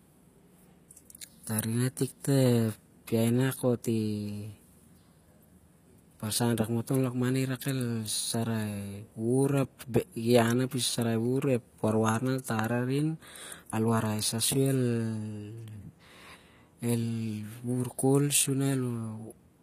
Tari nah tik- tih iahinam, o ti- barsan rak moh tong talang lakman nah irak el sasarai wuvur, ep warwar nah al tari arin, al warai sah sur el,